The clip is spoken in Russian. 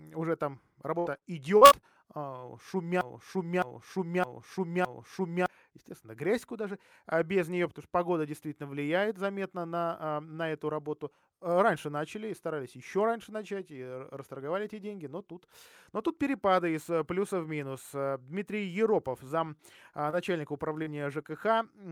уже там работа идет, а, шумят, естественно, грязьку даже а, без нее, потому что погода действительно влияет заметно на, а, на эту работу. Э, раньше начали, и старались еще раньше начать, и расторговали эти деньги, но тут, но тут перепады из э, плюса в минус. Дмитрий Еропов, зам начальника управления ЖКХ,